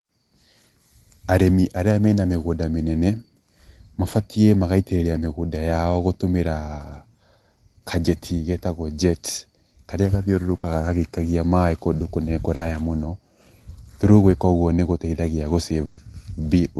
Arĩmi arĩa mena mĩgũnda mĩnene, mabatie magaitĩrĩria mĩgũnda yao gũtũmĩra kajeti getagwo jets karĩa gathiũrũrũkaga gagĩikagia maĩ kũndũ kũrĩa mũno. Through gwĩka ũguo nĩ gũteithagia gũ save